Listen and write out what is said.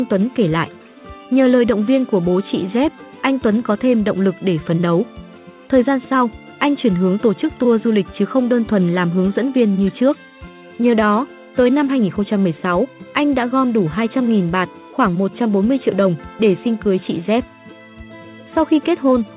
Tuấn kể lại. Nhờ lời động viên của bố chị Jeff, anh Tuấn có thêm động lực để phấn đấu. Thời gian sau, anh chuyển hướng tổ chức tour du lịch chứ không đơn thuần làm hướng dẫn viên như trước. Nhờ đó, tới năm 2016, anh đã gom đủ 200.000 bạt, khoảng 140 triệu đồng để xin cưới chị Jeff. Sau khi kết hôn,